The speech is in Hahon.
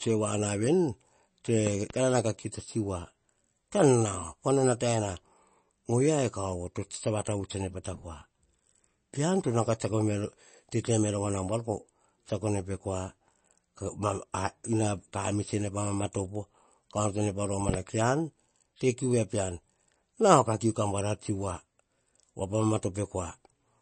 voa na veni, nao ka kiu ta tsi voa, kan nao. Pova no nata na, ovia ve kaovo, tsa vata vutsene pe kua. Pea to tete me rova nom abuar, ko tsiako ene pe kua. Kamits tsene pa mamatopo, ka onotoene pa romanaa. Ke an, te kiu via pean? Nao ka kiu ka buar a tsi voa. Pa mamatopo e kua.